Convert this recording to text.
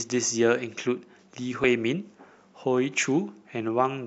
this year include Lee Huei Min Hoey Choo and Wang